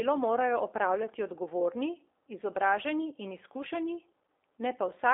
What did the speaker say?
Delo morajo opravljati odgovorni, izobraženi in izkušeni, ne pa vsak,